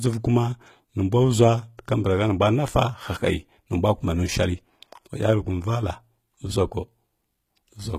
dʒəvoi kuma nə mbw ʒwa kabaka nə mbwa nafa hahəghə mbwa kumani shwalli wa yarəghum valla usako usako.